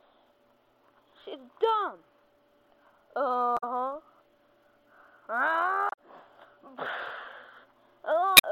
She's dumb. Uh-huh. Ah!